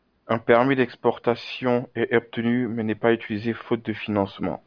Un permis d'exportation est obtenu mais n'est pas utilisé faute de financement.